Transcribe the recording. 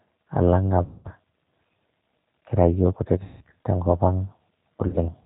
alang apa kira yiok kutitik tenkop aang oleng.